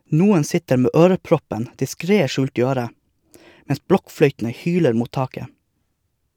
Noen sitter med øreproppen diskret skjult i øret, mens blokkfløytene hyler mot taket.